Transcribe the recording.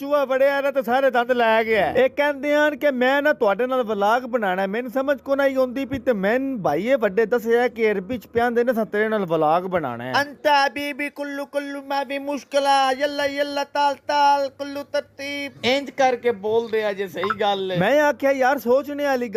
ਚੂਹਾ ਵੜਿਆ ਰਿਹਾ ਤੇ ਸਾਰੇ ਦੰਦ ਲੈ ਗਿਆ ਇਹ ਕਹਿੰਦੇ ਹਨ ਕਿ ਮੈਂ ਨਾ ਤੁਹਾਡੇ ਨਾਲ ਵਲਾਗ ਬਣਾਣਾ ਮੈਨ ਸਮਝ ਕੋ ਨਹੀਂ ਆਉਂਦੀ ਵੀ ਤੇ ਮੈਂ ਭਾਈ ਇਹ ਵੱਡੇ ਦੱਸਿਆ ਕਿ ਅਰਬੀ ਚ ਪਿਆਂਦੇ ਨੇ ਤੇਰੇ ਨਾਲ ਵਲਾਗ ਬਣਾਣਾ ਅੰਤਾ ਬੀਬੀ ਕੁੱਲੂ ਕੁੱਲੂ ਮੈਂ ਵੀ ਮੁਸ਼ਕਲਾ ਯੱਲਾ ਯੱਲਾ ਤਾਲ ਤਾਲ ਕੁੱਲੂ ਤਰਤੀਬ ਇੰਜ ਕਰਕੇ ਬੋਲਦੇ ਆ ਜੇ ਸਹੀ ਗੱਲ ਗੱਲ ਏ ਮੈਂ ਆਖਿਆ ਯਾਰ ਸੋਚਣੇ ਵਾਲੀ